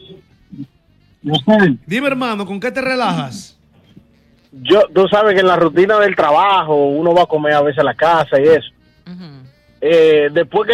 Dime, hermano, ¿con qué te relajas? Yo, tú sabes que en la rutina del trabajo uno va a comer a veces a la casa y eso eh, después